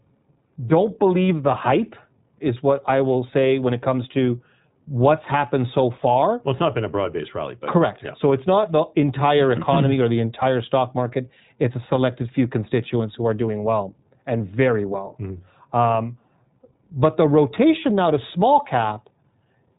don't believe the hype is what I will say when it comes to what's happened so far. Well, it's not been a broad based rally, but. Correct. Yeah. So it's not the entire economy or the entire stock market. It's a selected few constituents who are doing well and very well. Mm. Um, but the rotation now to small cap